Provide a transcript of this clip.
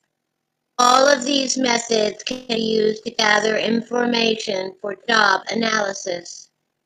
All of these methods can be used to gather information for job analysis.